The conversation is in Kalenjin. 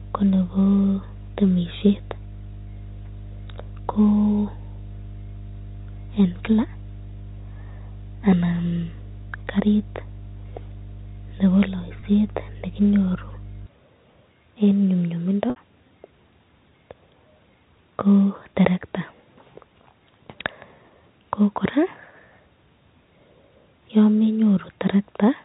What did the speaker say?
chebo temisyet ko eng Kila anan karit nebo playset nekinyoru eng nyumnyumindo ko terekta ko, koraa yan menyoru terekta